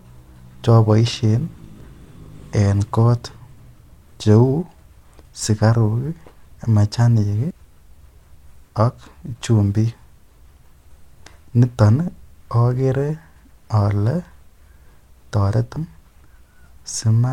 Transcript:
choboishen en koot cheu sukaruk, machanik ak chumbik, niton okere olee toreton simates